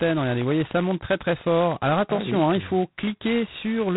Regardez, vous voyez, ça monte très très fort. Alors attention, ah hein, il faut cliquer sur le